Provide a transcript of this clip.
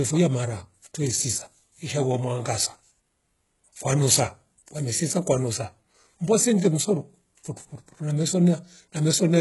fuyamara futwe sisa fisha wo mwanagaza fanusa pwamesisa kwanusa mbosi nde msuru funameso na nameso